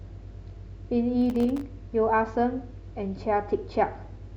Ying E Ding Yeo Ah Seng and Chia Tee Chiak